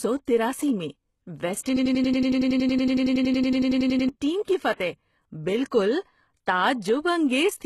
سو تراسی میں waste cricket team کی فتح بالکل تعجب انگیز